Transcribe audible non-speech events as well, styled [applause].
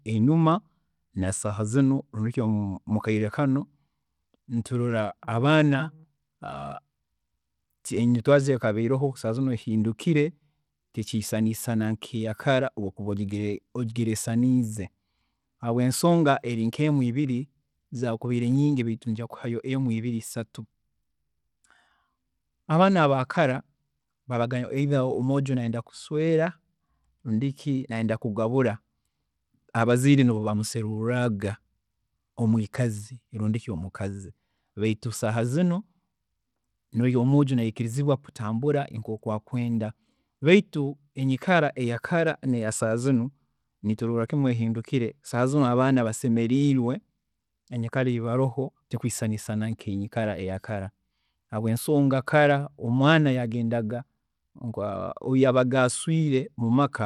enyuma nasaaha zinu eroho akaire kanu niturola abaana [hesitation] nti emitwaarize ekaba eroho zaaha zinu ehindukire tekyeisanaisana nk'yeyaakara obu okuba ogire ogigeresaniize habwensonga eri nkeemu ibiri, zaakubaire nyingi baitu eri nkemu, ibiri isatu. Abaana aba kara, baabaga either omwoojo nayenda kusweera rundi ki kugabura, abazaire nibo baamuseeruriraga omwiikazi rundi ki omukazi baitu saaha zinu omwojo naikirizibwa kutambura nkoku akwenda baitu enyikara eyakara neya saaha zinu nituroorra kimu ehinukire, saaha zinu abaana basemereirwe enyikara eyi baroho tekwisanaisana nka eyakara habwensonga kara omwana yagendaga owu yaabaga aswiire mumaka